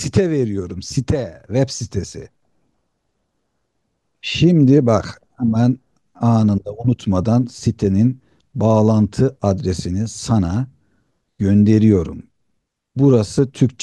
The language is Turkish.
site veriyorum. Site, web sitesi. Şimdi bak hemen anında unutmadan sitenin bağlantı adresini sana gönderiyorum. Burası Türkçe